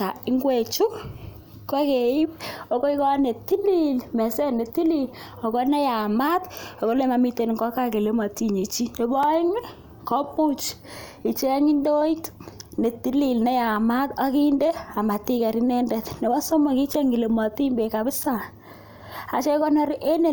ingwechu kokeip akoi kot ne tilil, meset ne tilil ako ne yamat ako ole mamiten ingokaik, ole matinye chi. Nebo komuch icheng indoit ne tilil ne yamat amatiker inendet. Nebo somok, icheng ile matiny beek kapsa akikonor eng